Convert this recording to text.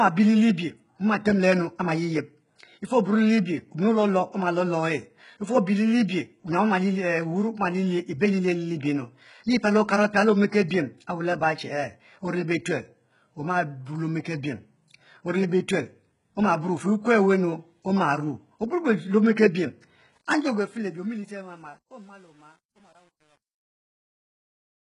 omabiem le li bie mom aremo lenu ama yeb ybeb ife oburo le omue omale e, efe obur le li bie wuwor ibe imalilie le bie nu ye epiale okuna opiale ome ke biem che ori le bituel ma buro le ome kebiem ori le bituel wufuor oke we orua ru nde ori le omeh ki bie m oma mal oma orue mi ngefe la aka